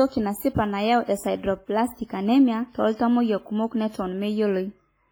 entoki nasipa nayau eSideroblastic anemia tooltamuoyia kumok neton meyioloi.